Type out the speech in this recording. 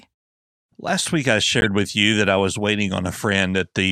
Last week, I shared with you that I was waiting on a friend at the